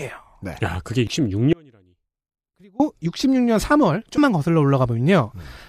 네. 야, 그게 66년이라니. 그리고 66년 3월 좀 약간만 거슬러 올라가 보면요. 음.